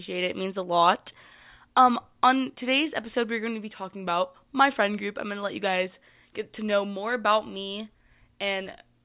it. It means a lot. Um, on today's episode, we're going to be talking about my friend group. I'm going to let you guys get to know more about me and